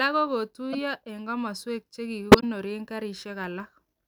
kokotoi kotuiyo eng komoswek che kikonore garisiek ak alak.